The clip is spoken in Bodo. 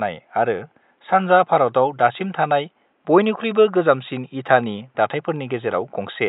आरो सानजा भारताव दासिम थानाय बयनिख्रुयबो गोजामसिन इथानि दाथायफोरनि गेजेराव गंसे।